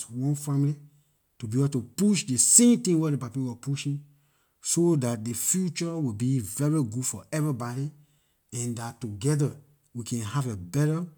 one family to be able to push ley same thing wer ley papay was pushing so dah ley future will be very good for everybody and that together we can have a better